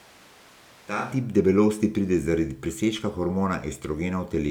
Ta tip debelosti pride zaradi presežka hormona estrogena v